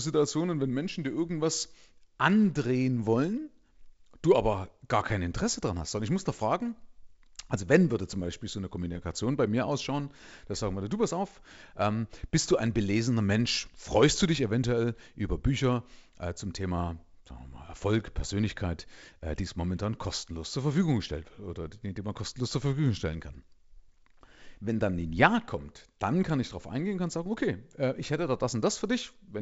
Situationen, wenn Menschen dir irgendwas andrehen wollen, du aber gar kein Interesse daran hast, sondern ich muss da fragen, also wenn würde zum Beispiel so eine Kommunikation bei mir ausschauen, da sagen wir, du pass auf, ähm, bist du ein belesener Mensch, freust du dich eventuell über Bücher äh, zum Thema Mal, Erfolg, Persönlichkeit, äh, die es momentan kostenlos zur Verfügung gestellt wird oder die, die man kostenlos zur Verfügung stellen kann. Wenn dann ein Ja kommt, dann kann ich darauf eingehen, kann sagen, okay, äh, ich hätte da das und das für dich. Wenn